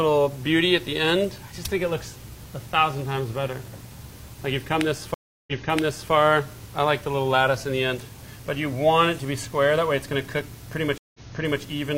little beauty at the end. I just think it looks a thousand times better. Like you've come this far, I like the little lattice in the end. But you want it to be square, that way it's gonna cook pretty much even,